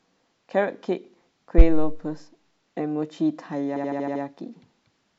Carrot Cake Kueh Lopes and Mochi Taiyaki